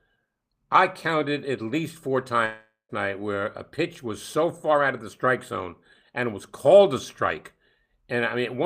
I counted at least four times night where a pitch was so far out of the strike zone and was called a strike. And I mean,